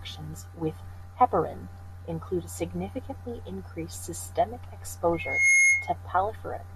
interactions with Heparin include a significantly increased systemic exposure to Palifermin.